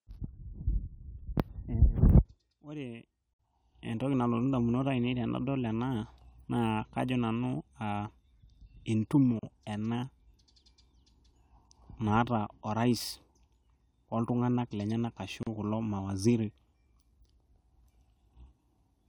eh, ore entoki nalotu indamunot ainei tenadol ena naa kajo nanu uh entumo ena naata orais oltung'anak lenyenak ashu kulo mawaziritenkarake